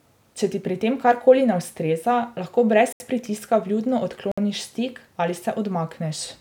Če ti pri tem karkoli ne ustreza, lahko brez pritiska vljudno odkloniš stik ali se odmakneš.